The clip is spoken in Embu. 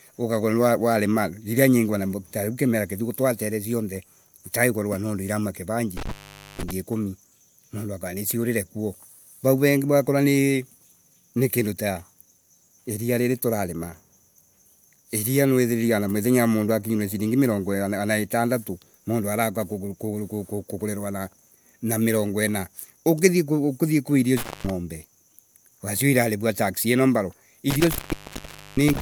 Uga ukowarima, iria nyingi wana o tariu kimera kithiru kotwatere siothe itaiigurwa tondu irauma kiranji tondu irauma kiranji, siringi ikumi. Mundu arandute siurire kuo. Rau rengi akokwani kindu ta iria riri turarima, iria niwithiriria wana mithenya ya mundu wana akinyie siringi mirongo wanai itandatu, mund a aarauka kugurirwa na mirongo inna. Ukithii kwi irio ng’ombe, wacio irarivua tax ino mbaro,